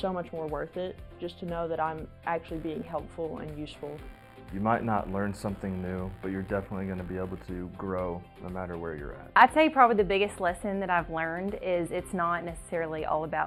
so much more worth it just to know that I'm actually being helpful and useful you might not learn something new, but you're definitely going to be able to grow no matter where you're at. I'd say probably the biggest lesson that I've learned is it's not necessarily all about